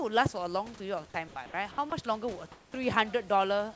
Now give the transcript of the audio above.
will last for a long period of time right how much longer was three hundred dollars